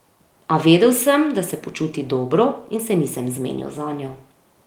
A vedel sem, da se počuti dobro, in se nisem zmenil zanjo.